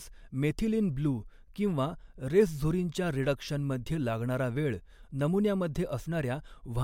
मेथिलीनब्लू किंवा रेसझुरिनच्या रिडक्शन मध्ये लागणारा वेळ नमुन्यामध्ये असणाऱ्या